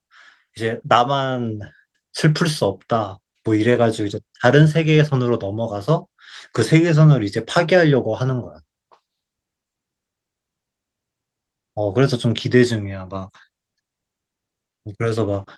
이제 나만 슬플 수 없다 뭐 이래가지고 이제 다른 세계선으로 넘어가서 그 세계선을 이제 파괴하려고 하는 거야 어 그래서 좀 기대 중이야 막 그래서 막